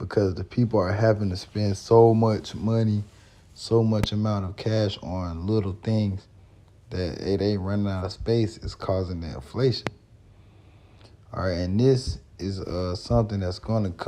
because the people are having to spend so much money, so much amount of cash on little things that it ain't running out of space. It's causing the inflation. All right, and this is uh, something that's going to